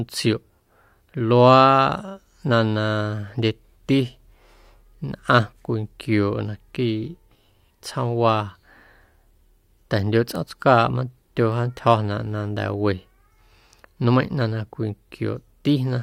ntsioꞌ luaaꞌ ꞌnaⁿ na jndyeti nnꞌaⁿ cwinquiooꞌ naquiiꞌ tsjoomwaa ta̱jndyooꞌ tsꞌoom tscaaꞌ mandyo jaantyjo̱naꞌ na nda̱we nmeiⁿꞌ ꞌnaⁿ na cwinquiooꞌtina